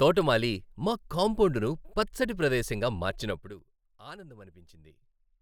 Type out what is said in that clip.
తోటమాలి మా కాంపౌండును పచ్చటి ప్రదేశంగా మార్చినప్పుడు ఆనందమనిపించింది.